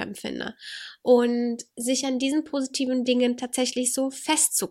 empfinde? Und sich an diesen positiven Dingen tatsächlich so festzuklammern.